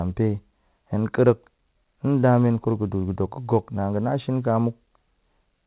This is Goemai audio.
ga̱sampe, hen ƙerek nda men kurga̱duut ga̱ dok, naan ga̱ na shin ka mu.